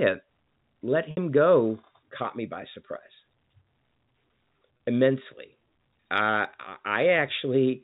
you, let him go caught me by surprise immensely. Uh, I actually,